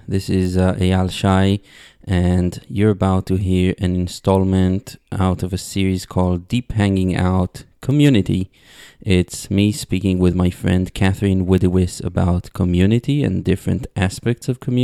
this is uh, Eyal Shay, and you're about to hear an installment out of a series called Deep Hanging Out Community. It's me speaking with my friend Catherine Woodiwiss about community and different aspects of